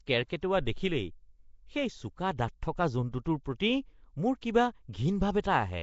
কেৰ্কেটুৱা দেখিলেই সেই চোকা দাঁত থকা জন্তুটোৰ প্ৰতি মোৰ কিবা ঘিণ ভাৱ এটা আহে।